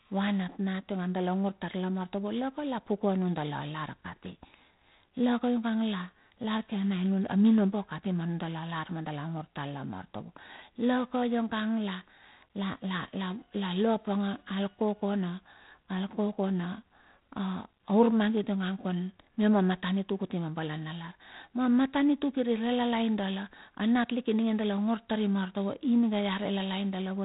va natnat ionga dala ongor tar la ma artovo, la ka ionge la pukue nudala lar kati. La ka iongai la pukue nudala lar kati na dala ongor tar la ma artovo. La ka ionga la lo apange al kokona urmangit mia ma matanitu tar kuti ma lar. Ma matanitu kiri re lelai dala, ma natlik ininge da ongor tari ma artovo, ininga ia re lelai dala